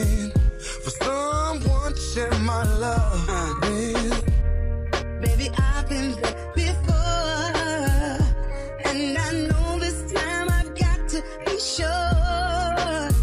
for someone to share my love.